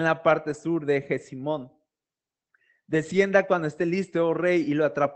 en la parte sur de Gesimón. Descienda cuando esté listo, oh rey, y lo